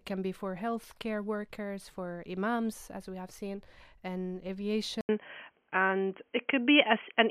can be for healthcare workers, for imams, as we have seen, in aviation. And it could be as an